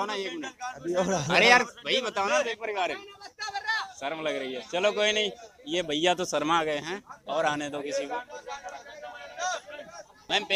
ना एक मिनट अरे यार भाई बताओ ना पेपर के बारे में शर्म लग रही है चलो कोई नहीं ये भैया तो शर्मा गए हैं और आने दो किसी को मैम